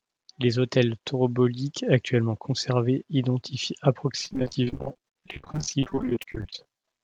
Les autels tauroboliques actuellement conservés identifient approximativement les principaux lieux de culte.